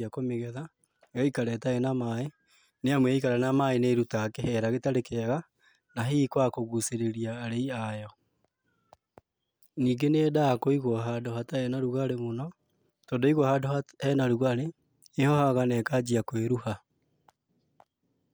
kũmĩgetha, ĩgaikara ĩtarĩ na maĩ, nĩ amu yaikara na maĩ nĩ ĩrutaga kĩhera gĩtarĩ kĩega, na hihi kwaga kũgucĩrĩria arĩi ayo. Ningĩ nĩyendaga kũigũo handũ hatarĩ na rugarĩ mũno, tondũ yaigũo handũ hena rũgarĩ, ĩhohaga na ĩkanjia kwĩruha.